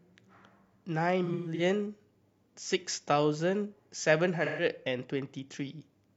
nine million six thousand seven hundred and twenty three